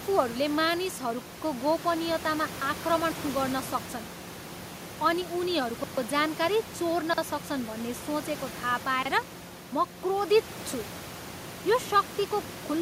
आफूहरूले मानिसहरूको गोपनीयतामा आक्रमण गर्न सक्छन् अनि उनीहरूको जानकारी चोर्न सक्छन् भन्ने सोचेको थाहा पाएर म क्रोधित छु। यो शक्तिको